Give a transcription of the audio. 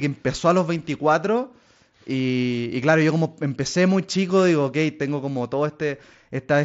que empezó a los 24 y, claro, yo como empecé muy chico, digo, ok, tengo como toda este, esta